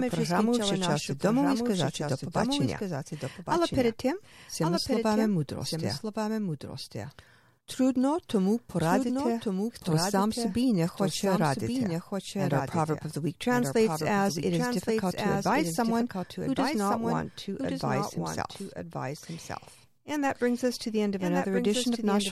ми вже скінчили нашу програму вже час додому і сказати до побачення. Але перед тим цими словами мудрості. Трудно тому порадити, хто сам собі не хоче радити. And our proverb of the week translates as It is difficult to advise someone who does not want to advise himself. And that brings us to the end of